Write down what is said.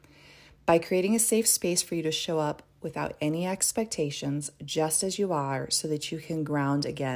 By creating a safe space for you to show up without any expectations, just as you are, so that you can ground again.